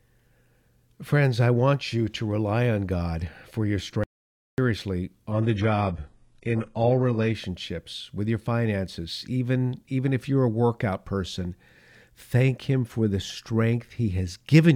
Friends, I want you to rely on God for your strength, seriously, on the job, in all relationships, with your finances, even even if you're a workout person, thank him for the strength he has given